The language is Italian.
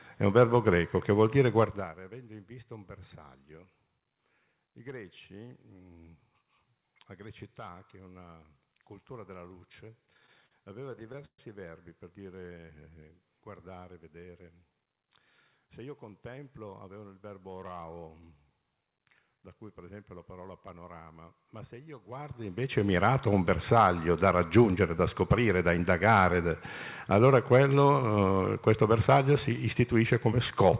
è un verbo greco che vuol dire guardare avendo in vista un bersaglio. I greci, mm, la grecità, che è una cultura della luce, aveva diversi verbi per dire eh, guardare, vedere. Se io contemplo avevano il verbo orao, da cui per esempio la parola panorama, ma se io guardo invece mirato a un bersaglio da raggiungere, da scoprire, da indagare, allora quello, eh, questo bersaglio si istituisce come scopo.